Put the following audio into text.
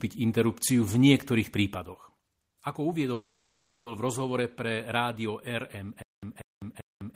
interrupciu v niektorých prípadoch. Ako uviedol v rozhovore pre rádio RMF, byť tak,